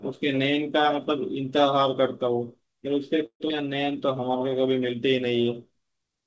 उसके नैन का मतलब इंतजार करता हूँ यार उसके तो क्या नैन तो हमारे को कभी मिलते ही नहीं है